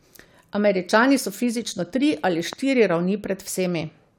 Američani so fizično tri ali štiri ravni pred vsemi.